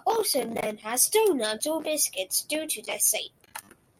also known as "donuts" or "biscuits" due to their shape.